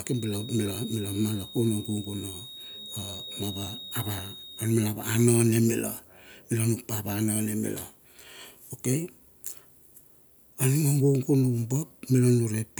mila mila mal a kona gugu na a ava ava anumila ava anane mila, mila nuk pa ava nane mila. Okai aning o gugu no ubabp mila nunure